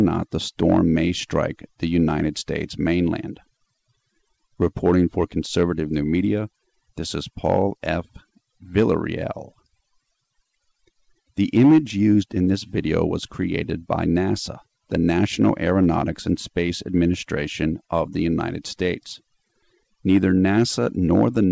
not the storm may strike the United States mainland. Reporting for Conservative New Media, this is Paul F. Villarreal. The image used in this video was created by NASA, the National Aeronautics and Space Administration of the United States. Neither NASA nor the